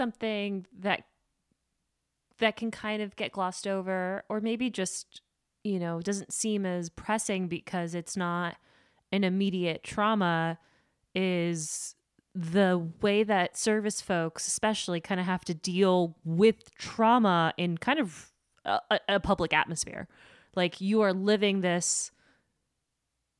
something that that can kind of get glossed over or maybe just you know doesn't seem as pressing because it's not an immediate trauma is the way that service folks especially kind of have to deal with trauma in kind of a, a public atmosphere like you are living this